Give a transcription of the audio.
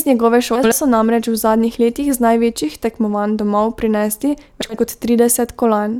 iz njegove šole so namreč v zadnjih letih z največjih tekmovanj domov prinesli več kot trideset kolajn.